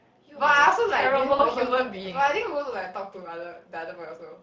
but I also like didn't go to talk but I didn't go to like talk to the other the other boy also